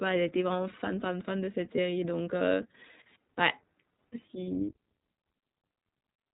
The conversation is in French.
vois, elle était vraiment fan, fan, fan de cette série. Donc, euh, ouais, si...